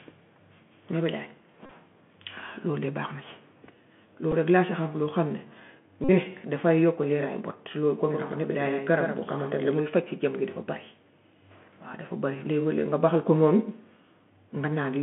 nebedaay lool de baax na ci. Lool rekk laa ci xam loo xam ne ñu ne dafay yokku leeraayu bët; loolu comme ndax nekk na garab boo xamamtani la muy faj ci jëmm ji dafa bare. Léegi-lee nga baxal ko noonu, nga naan.